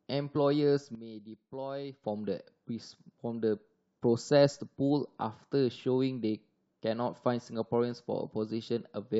employers may employ from the from the processed pool after a showing they cannot find Singaporeans for a position